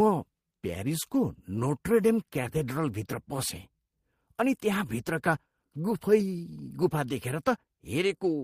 प्यारिसको Notre Dame क्याथेड्रलभित्र पसेँ अनि त्यहाँ भित्रका गुफै गुफा देखेर त हेरेको